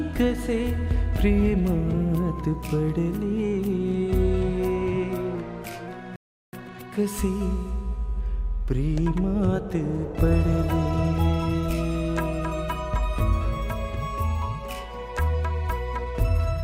कसे प्रेमात पडले कसे प्रीमत् पड्